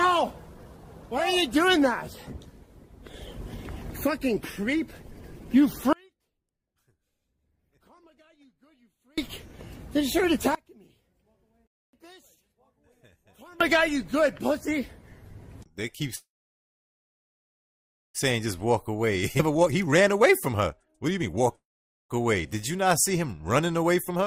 Ow! Why are you doing that? Fucking creep. You freak. freak. They just started attacking me. This? Call my guy, you good, pussy. They keep saying just walk away. never walked. He ran away from her. What do you mean walk away? Did you not see him running away from her